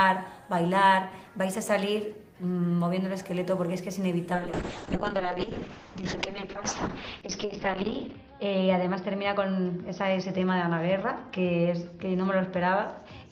bailar, vais a salir mm, moviendo el esqueleto porque es que es inevitable. Yo mm. cuando la vi dije, ¿qué me pasa? Es que salí, y eh, además termina con ese tema de la Guerra, que, es, que no me lo esperaba,